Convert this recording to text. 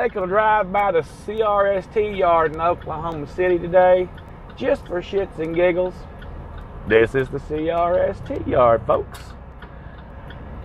take a drive by the CRST yard in Oklahoma City today, just for shits and giggles. This is the CRST yard, folks.